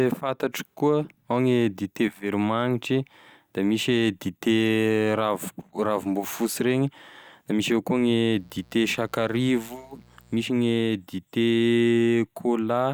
fantatro koa, ao gne dite veromagnitry, da misy e dite ravi- ravimboafosy reny, misy gne dite sakarivo, misy gne dite cola,